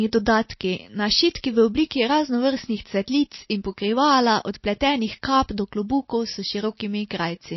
dodatki, našitki v obliki raznovrstnih cvetlic in pokrivala, od pletenih kap do klobukov s širokimi krajci.